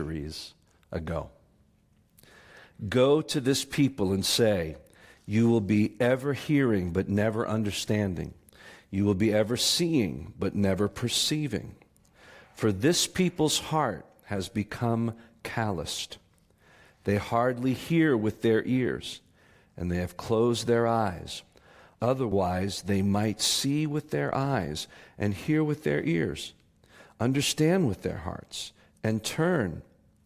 ago. Go to this people and say, you will be ever hearing, but never understanding. You will be ever seeing, but never perceiving. For this people's heart has become calloused. They hardly hear with their ears, and they have closed their eyes. Otherwise, they might see with their eyes, and hear with their ears, understand with their hearts, and turn,